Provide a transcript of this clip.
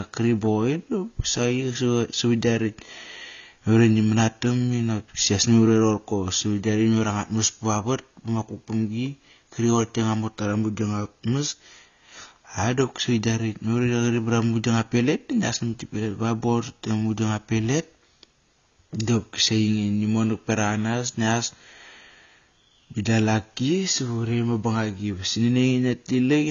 nak kri ba qoir do savat ngia rekt. Memar iva ngi manatam inak saqias i roqorko savat ngia rekt memar angat mas vavat pama kukpamgi qari qoir, qoir gia nga mota ramu gia ngat mas. Mara qari ba ramu giang nga pelet da ngias namat gi pelet ba, ba qoir tamu gia nga pelet dopsa einge ngi monak berak anas, ngias ba gia laki savar ekt ama bangagi. Bosi nani ange va ngia tilak